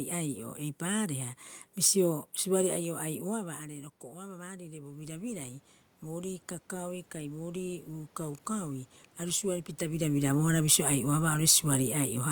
ai'o eipaareha. bisio suri ai'o ai'oabaa are roko'oabaa baarire bo birabirai boorii kakaui kai boorii kaukaui. aru suaripita birabirabohara bisio ai'oabaa suari ai'o. Ha